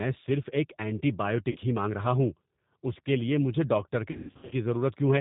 صرف ایک antibiotic ہی مانگ رہا ہوں! اس کے لیے مجھے ڈاکٹر کے نسخے کی ضرورت کیوں ہے؟